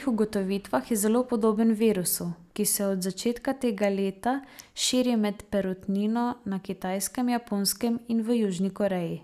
ugotovitvah je zelo podoben virusu, ki se od začetka tega leta širi med perutnino na Kitajskem, Japonskem in v Južni Koreji.